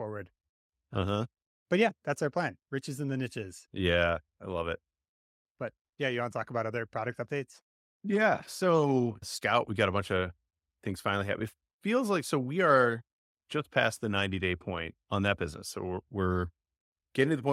forward. Uh huh. But yeah, that's our plan. Riches in the niches. Yeah, I love it yeah, you want to talk about other product updates? Yeah. So Scout, we got a bunch of things finally happen. It feels like so we are just past the 90 day point on that business. So we're, we're getting to the point